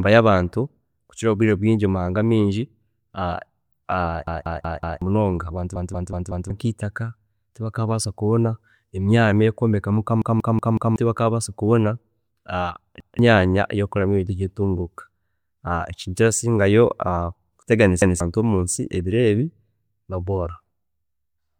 yabantu kukira obwiire obwingi mumahanga amingi bakanyire munonga, abantu tibakabaasa kubona nka itaka, tibakabaasa kubona emyanya yokwombekamu amaju, tibakabaasa kubona nemyaanya yokukoreramu ebintu byentunguuka, ekirakira kuteganiisa abantu omumahanga mingi nobwooro.